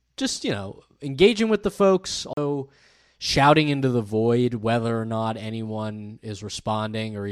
just you know, engaging with the folks. Also, shouting into the void whether or not anyone is responding or